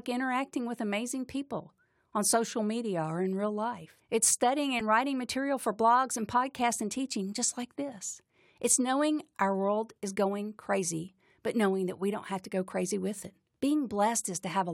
interacting with amazing people, on social media or in real life. It's studying and writing material for blogs and podcasts and teaching just like this. It's knowing our world is going crazy, but knowing that we don't have to go crazy with it. Being blessed is to have a